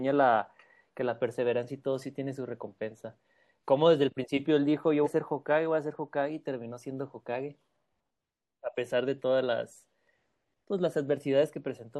la, que la perseverancia y todo sí tiene su recompensa. Como desde el principio él dijo, yo ser Hokage, voy a ser Hokage y terminó siendo Hokage, a pesar de todas las, pues, las adversidades que presentó.